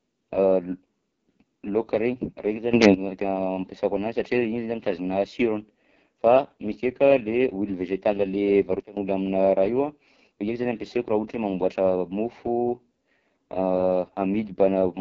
l- laoka regny, iregny zany tegna ampiasako anazy satria iny zany mitazona sirony fa misy ndraika le huile végétale lay varotan'olona aminà raha io a, de iny zany ampiasaiko raha ohatra hoe mamboatra mofo amidy mbanà